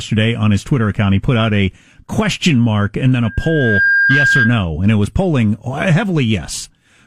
yesterday on his Twitter account. He put out a question mark and then a poll, yes or no, and it was polling heavily yes.